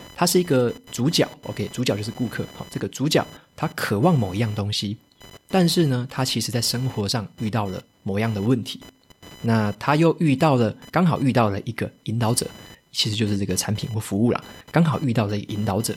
他是一个主角，OK，主角就是顾客，好，这个主角他渴望某一样东西，但是呢，他其实在生活上遇到了某样的问题，那他又遇到了刚好遇到了一个引导者。其实就是这个产品或服务了，刚好遇到的引导者。